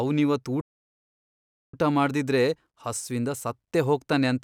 ಅವ್ನಿವತ್ ಊಟ ಮಾಡ್ದಿದ್ರೆ ಹಸ್ವಿಂದ ಸತ್ತೇ ಹೋಗ್ತಾನೆ ಅಂತ